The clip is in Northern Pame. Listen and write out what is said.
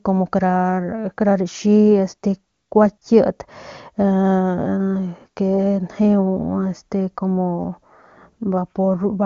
kumu kara raxi kua kit ke njeu este como vaporu